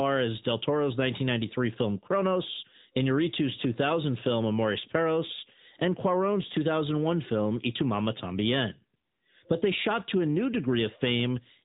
far as Del Toro's 1993 film Cronos, Inarritu's 2000 film Amores Perros, and Cuaron's 2001 film Itumama Mama Tambien. But they shot to a new degree of fame